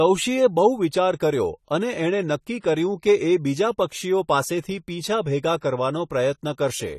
તૌશિએ બહુ વિચાર કર્યો અને એણે નક્કી કર્યું કે એ બીજા પક્ષીઓ પાસેથી પીંછા ભેગા કરવાનો પ્રયત્ન કરશે.